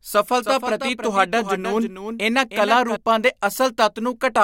ਸਫ਼ਲਤਾ ਪ੍ਰਤੀ ਤੁਹਾਡਾ ਜਨੂੰਨ ਇਨ੍ਹਾਂ ਕਲਾ ਰੂਪਾਂ ਦੇ ਅਸਲ ਤੱਤ ਨੂੰ ਘਟਾ